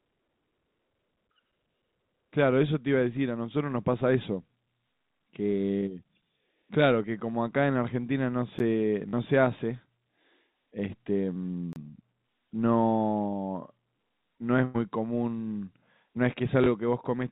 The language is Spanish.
Claro, eso te iba a decir, a nosotros nos pasa eso, que claro, que como acá en Argentina no se, no se hace, Este, mm, no, no es muy común, no es que es algo que vos comés